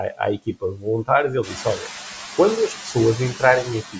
à, à equipa de voluntários, ele disse: Olha, quando as pessoas entrarem